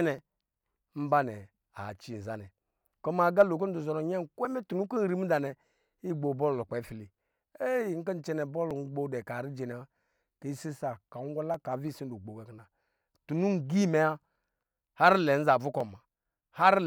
nɛ mba nɛ aci nzanɛ kuma agalo kɔ ndɔ zɔrɔ tunu nkwɛ mɛ nɛ mada nɛ igbo bɔl lukpɛ fili nkɔ ncɛnɛ bɔl ndu gbo kaa rije nɛ wa. Ka isisa, ka nwala, ka avaisi ndɔ gbo gakina tunu ngi mɛ nwa, har lɛ nza vukɔn muna har